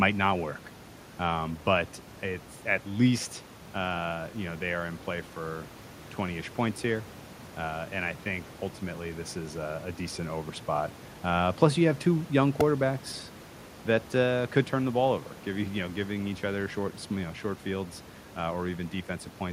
might not work. Um, but it's at least uh, you know they are in play for 20ish points here. Uh, and I think ultimately this is a, a decent over spot. Uh, plus, you have two young quarterbacks that uh, could turn the ball over, giving you know giving each other short you know short fields uh, or even defensive points,